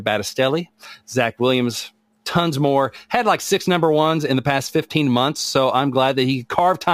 Battistelli, Zach Williams, tons more. Had like six number ones in the past 15 months. So I'm glad that he carved